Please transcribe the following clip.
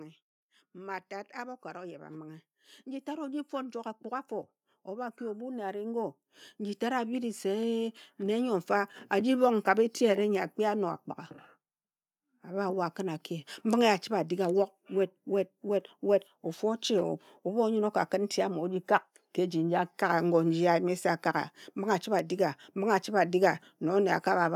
mmatat a me kare oyebhambinghe. Nji tat oji fon njok akpuga afo, obha ki, ebhu nne a ri ngo, nji tat abhiri se eh nne nyo fa a ji bhong nkab eti eyire nyi akpi ano akpuga a bha wa akhin aki. Mbinghe eya a chibh edi a fo wek, wek, wek, wet. Ofu oche, ebhu onyine oka khin nti ama oji kak ka eji nji ayimi se akagha mbingh achibhe adia, mbinghe achibhe a diga nong nne a ka bha abha